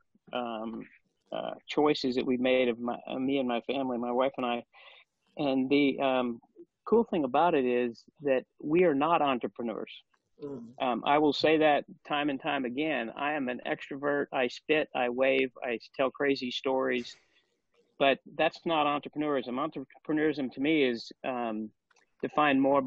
um, uh, choices that we made of my, uh, me and my family, my wife and I. And the um, cool thing about it is that we are not entrepreneurs. mm um, I will say that time and time again. I am an extrovert. I spit, I wave, I tell crazy stories, but that's not entrepreneurship. Entrepreneurship to me is um, defined more